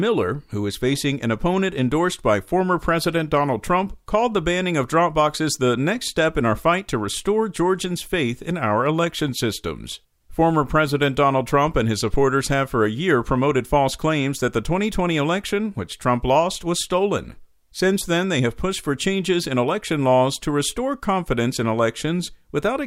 Miller, who is facing an opponent endorsed by former President Donald Trump, called the banning of drop boxes the next step in our fight to restore Georgians' faith in our election systems. Former President Donald Trump and his supporters have for a year promoted false claims that the 2020 election, which Trump lost, was stolen. Since then, they have pushed for changes in election laws to restore confidence in elections without